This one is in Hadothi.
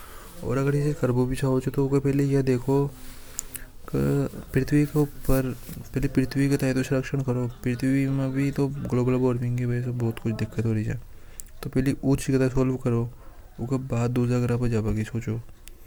ये कर बो भी चाव तो पहले ये देखो कि पृथ्वी पर पृथ्वी के ऊपर शासन करो पृथ्वी पर भी तो ग्लोबल वार्मिन बढ़ री छोटों पहली चीज का हल करो। ऊके बाद दूसरी जगह जब की सोचो